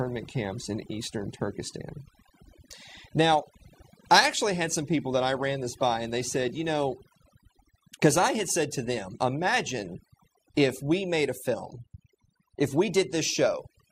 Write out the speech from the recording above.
internment camps in eastern Turkestan. Now, I actually had some people that I ran this by, and they said, you know, because I had said to them, imagine if we made a film, if we did this show,